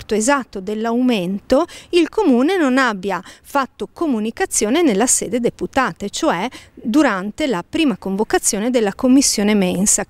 esatto dell'aumento, il Comune non abbia fatto comunicazione nella sede deputate, cioè durante la prima convocazione della Commissione Mensa